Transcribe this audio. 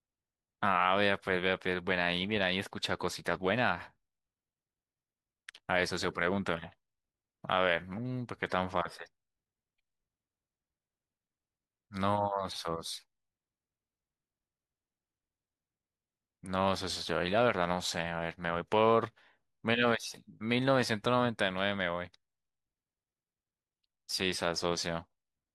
Ah, vea, pues, vea, pues, buena ahí, bien ahí, escucha cositas buenas. A ver, socio, pregúntame. A ver, mm, ¿por qué tan fácil? No, sos, no, socio, yo ahí la verdad no sé. A ver, me voy por mil novecientos mil novecientos noventa y nueve me voy. Sí, se socio.